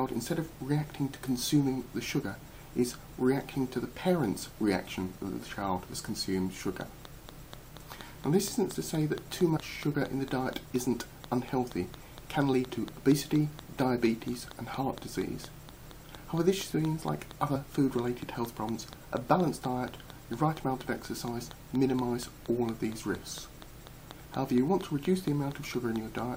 instead of reacting to consuming the sugar, is reacting to the parent's reaction that the child has consumed sugar. And this isn't to say that too much sugar in the diet isn't unhealthy, it can lead to obesity, diabetes and heart disease. However, this means like other food-related health problems, a balanced diet the right amount of exercise minimize all of these risks. However, you want to reduce the amount of sugar in your diet